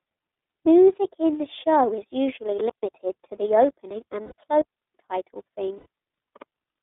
Music in the show is usually limited to the opening and closing title theme.